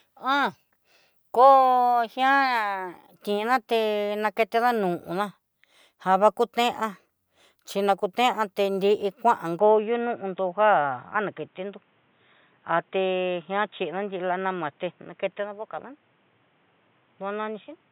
Jan kó ngian kina té nakete ná naná java kutean chinakutean tendí kuan koyunó ondó já, anaketendó ni'á chí la la muerté ankenró boca ná, donanixin